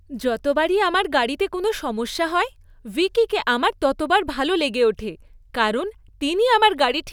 যতবারই আমার গাড়িতে কোনও সমস্যা হয়, ভিপি কে আমার ততবার ভালো লেগে ওঠে, কারণ তিনি আমার গাড়ি